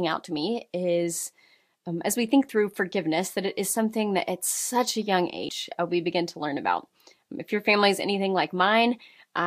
out to me is um, as we think through forgiveness, that it is something that at such a young age uh, we begin to learn about. Um, if your family is anything like mine,